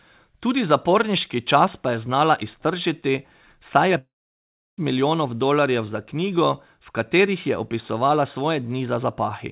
Tudi zaporniški čas pa je znala iztržiti, saj je milijonov dolarjev za knjigo, v katerih je opisovala svoje dni za zapahi.